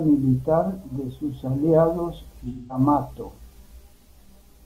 militar de sus aliados Yamato.